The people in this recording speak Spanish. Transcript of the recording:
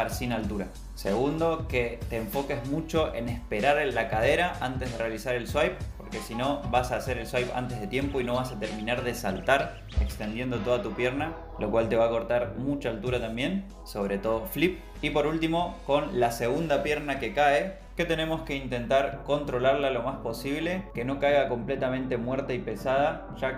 sin altura. Segundo, que te enfoques mucho en esperar en la cadera antes de realizar el swipe, porque si no vas a hacer el swipe antes de tiempo y no vas a terminar de saltar extendiendo toda tu pierna lo cual te va a cortar mucha altura también, sobre todo flip. Y por último, con la segunda pierna que cae, que tenemos que intentar controlarla lo más posible, que no caiga completamente muerta y pesada, ya